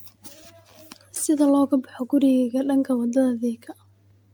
sida looga baxo gurigayga dhanka wadada thika